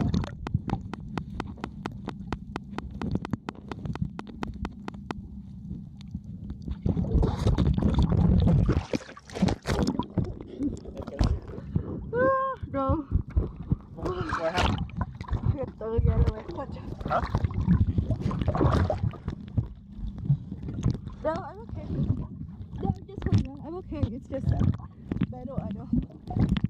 Throw the other way. Watch out. Huh? No, I'm okay. No, just hold on. I'm okay. It's just that. I